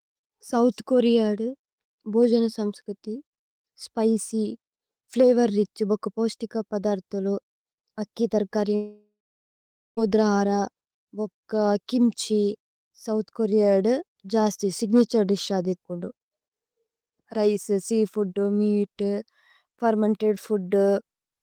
South Korea ബോജന സമ്സ്കതി spicy flavour rich. ബോക പോസ്തിക പദര്തലോ അക്കി തര്കരി സമോദ്ര ഹര, ബോക കിമ്ഛി। സോഉഥ് കോരേഅ ജസ്തി। സിഗ്നതുരേ ദിശ് അദിപോന്ദോ rice, seafood, meat. Fermented food,